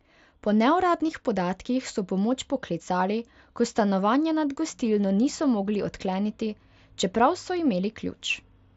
Po neuradnih podatkih so pomoč poklicali, ko stanovanja nad gostilno niso mogli odkleniti, čeprav so imeli ključ.